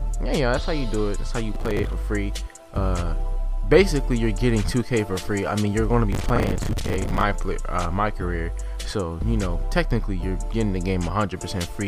yeah, yeah, that's how you do it. That's how you play it for free. Uh, basically you're getting 2K for free. I mean, you're going to be playing 2K my uh, my career. So, you know, technically you're getting the game 100% free